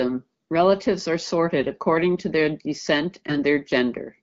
relatives are sorted according to their descent and their gender.